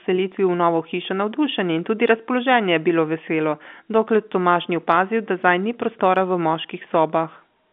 vselitvi v novo hišo navdušeni in tudi razpoloženje je bilo veselo, dokler Tomaž ni opazil, da zanj ni prostora v moških sobah.